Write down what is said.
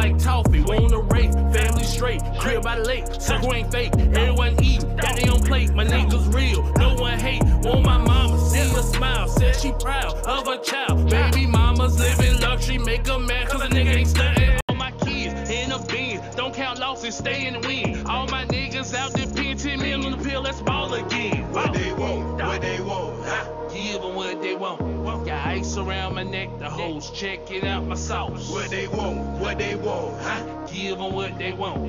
like toffee. Wanna rape, family straight. Crib by the lake, sucker ain't fake. Everyone eating, got they on plate. My niggas real, no one hate. Want my mama, see her smile. Said she proud of her child. Baby mama's living luxury, make a man. and stay in the wind. All my niggas out there paying 10 mil on the pill, let's ball again. What they want, what they want, huh? Give them what they want. Got ice around my neck, the hoes checking out my sauce. What they want, what they want, huh? Give them what they